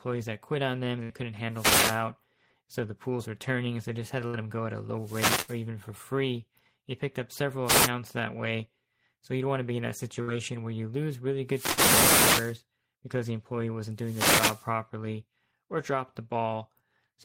employees that quit on them. They couldn't handle the route. So the pools were turning. So they just had to let them go at a low rate or even for free. He picked up several accounts that way. So you don't want to be in that situation where you lose really good paying customers because the employee wasn't doing their job properly or dropped the ball so